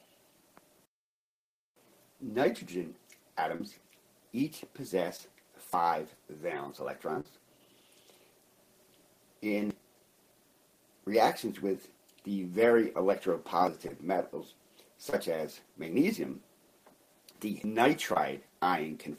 Nitrogen atoms each possess five valence electrons. In reactions with the very electropositive metals, such as magnesium, the nitride ion can